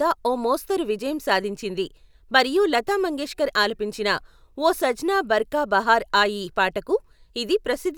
ఓ మోస్తరు విజయం సాధించింది, మరియు లతా మంగేష్కర్ ఆలపించిన ఓ సజ్నా బర్ఖా బహార్ ఆయీ పాటకు ఇది ప్రసిద్ధి